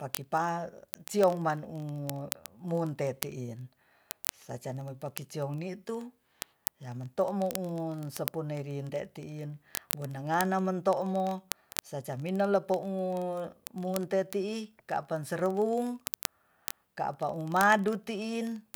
yapakipa ciong man na'un munte ti'in sacamapaki ciong ni'tu yamento'moun seponerinte ti'in wunenganan mento'mu sacamina lepo'mu munte ti'i ka'pan serewung ka'pa umadu ti'in